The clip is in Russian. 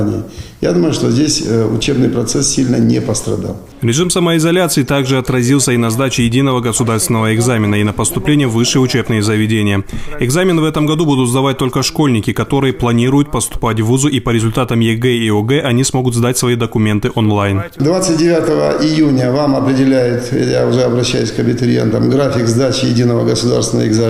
знаний, я думаю, что здесь э, учебный процесс сильно не пострадал. Режим самоизоляции также отразился и на сдаче единого государственного экзамена, и на поступление в высшие учебные заведения. Экзамен в этом году будут сдавать только школьники, которые планируют поступать в вузу, и по результатам ЕГЭ и ОГЭ они смогут смогут сдать свои документы онлайн. 29 июня вам определяет, я уже обращаюсь к абитуриентам, график сдачи единого государственного